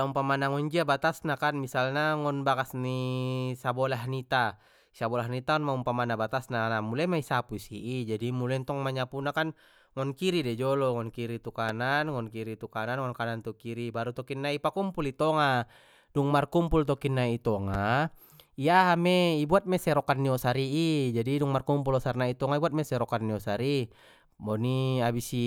umpamana ngonjia batasna kan misalna ngon bagas ni sabolah nita on ma umpamana batasna na muloi mei i sapu isi i jadi mulai ntong manyapuna ngon kiri dei jolo ngon kiri tu kanan ngon kiri tu kanan ngon kanan tu kiri baru tokinnai i pakumpul i tonga dung markumpul tokinnai i tonga i aha mei ibuat mei serokan ni osari i jadi dung markumpul osar nai i tonga buat mei serokan ni osar i oni abis